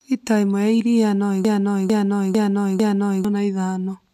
Lita ĩmwe ya iria no na ithano